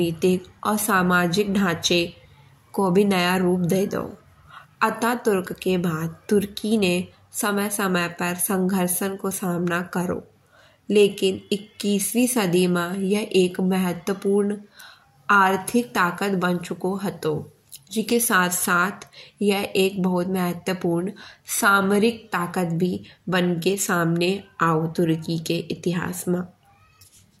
राजनीतिक और सामाजिक ढांचे को भी नया रूप दे दाओ। अतातुर्क के बाद तुर्की ने समय समय पर संघर्षन को सामना करो। लेकिन इक्कसवी सदी मा आयह एक महत्वपूर्ण आर्थिक ताकत बन चुको हतो। जिके साथ साथ यह एक भोत महत्वपूर्ण सामरिक ताकत भी बनके आओ तुर्की के इतिहास मा।